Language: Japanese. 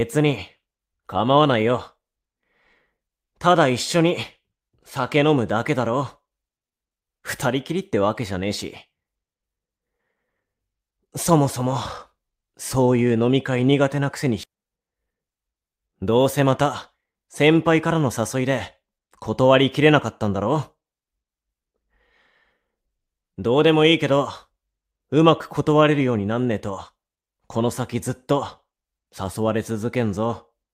別に、構わないよ。ただ一緒に、酒飲むだけだろ。二人きりってわけじゃねえし。そもそも、そういう飲み会苦手なくせに引どうせまた、先輩からの誘いで、断りきれなかったんだろどうでもいいけど、うまく断れるようになんねえと、この先ずっと、誘われ続けんぞ。